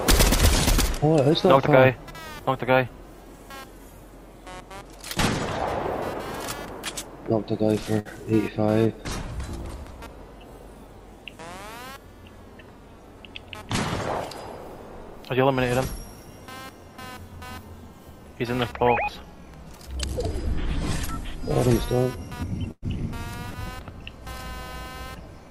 What is that? Knock the guy. Knock the guy. Knocked a guy for 85. Have you eliminated him? He's in this box. I don't